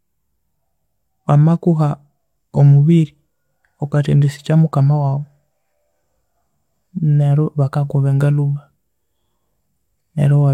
bamakuha omubiri ghukathendisikya mukama waghu neryu bakakubinga lhuba neryo